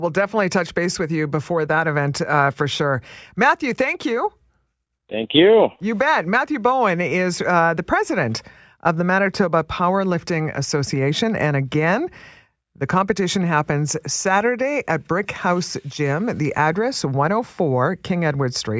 we'll definitely touch base with you before that event uh, for sure. Matthew, thank you. Thank you. You bet. Matthew Bowen is uh, the president of the Manitoba Powerlifting Association. And again, the competition happens Saturday at Brickhouse Gym, the address 104 King Edward Street.